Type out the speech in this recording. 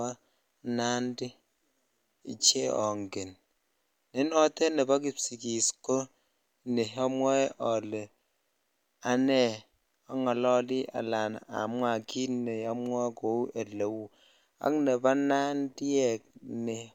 nandiche ongen ne notet nebo kipsingis ko neomwoe ole anei ongololi alan amwaa kit ne amwae ko kit kou ole u ak nebo nandiek